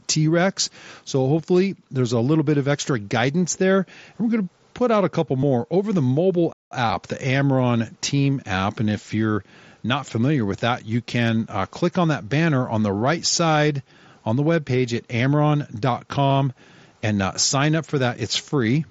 T Rex. So hopefully there's a little bit of extra guidance there. And we're going to put out a couple more over the mobile app, the AMRRON Team app. And if you're not familiar with that, you can uh, click on that banner on the right side on the webpage at amrron.com and uh, sign up for that. It's free.